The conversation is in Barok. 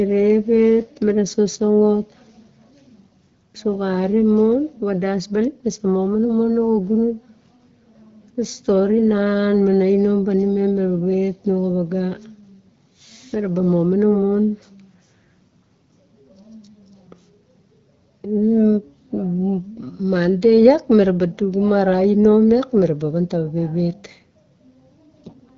Mere vep me ra sosongot. so xari mon vadas balin me sa momonong mon nao xa gunon, stori nan ma nainom panimem me vet nao xa van mera ba momonong mon monday iak meraba duxuma ara inom iak mera ba van tava vevet